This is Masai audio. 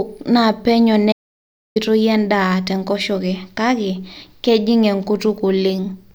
naa penyo enkoitoi endaa tenkoshoke kake kejing enkutuk oleng